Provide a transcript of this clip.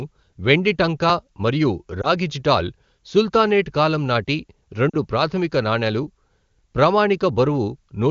వెండి టంకా మరియు రాగి జిటాల్, సుల్తానేట్ కాలం నాటి రెండు ప్రాథమిక నాణేలు, ప్రామాణిక బరువు నూట